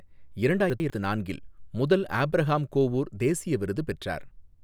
இரண்டாயிரத்து நான்கில் முதல் ஆபிரஹாம் கோவூர் தேசிய விருது பெற்றார்.